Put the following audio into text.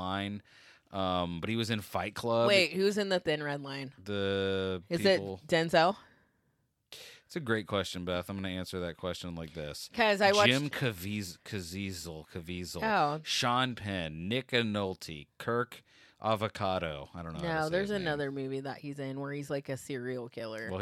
Line. Um, but he was in Fight Club. Wait, who's in the Thin Red Line? The is people. it Denzel? It's a great question, Beth. I'm going to answer that question like this. Because I watched Jim Caviezel, Caviezel, Caviezel, oh. Sean Penn, Nick Nolte, Kirk Avocado. I don't know. No, there's another name. movie that he's in where he's like a serial killer. Well,